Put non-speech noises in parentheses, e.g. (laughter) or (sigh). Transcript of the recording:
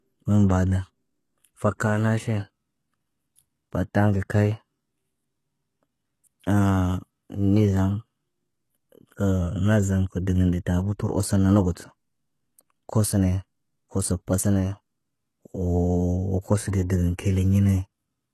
Mum baada fak- ka naaʃen, batan ndə key, (hesitation) nizem ko naazam kə dəgən de tabuu tur osən na nogot. Kosenee, koso pasane, woo koso de deli kili ɲili.